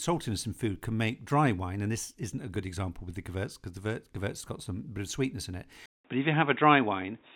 saltiness in food can make dry wine, and this isn't a good example with the Gewürz because the Gewürz's got some bit of sweetness in it. But if you have a dry wine